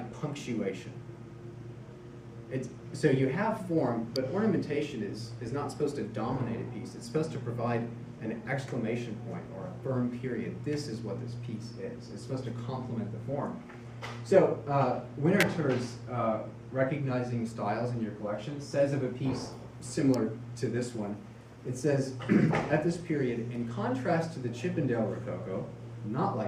punctuation. It's, so you have form, but ornamentation is, is not supposed to dominate a piece. It's supposed to provide an exclamation point or a firm period. This is what this piece is. It's supposed to complement the form. So uh, Winterthur's uh, Recognizing Styles in Your Collection says of a piece similar to this one. It says, at this period, in contrast to the Chippendale Rococo, not like